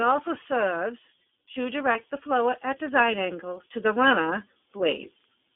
also serves to direct the flow at design angles to the runner blades.